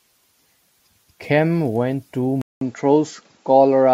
Kem went to Montrose, Colorado